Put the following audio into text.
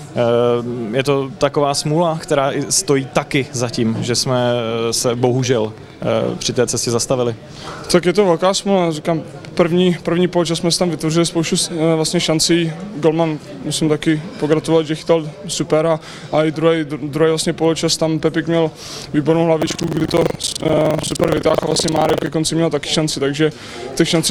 Eh, je to taková smůla, která stojí taky za tím, že jsme eh, se bohužel Eh, při té cestě zastavili? Tak je to velká smůla. Říkám, první, první poločas jsme tam vytvořili spoustu eh, vlastně šancí. Golman musím taky pogratulovat, že chytal super a, a i druhý, druhý vlastně poločas tam Pepik měl výbornou hlavičku, kdy to eh, super vytáhl a vlastně Mário ke konci měl taky šanci, takže těch šancí